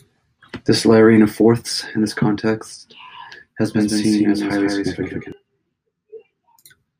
This layering of fourths in this context has been seen as highly significant.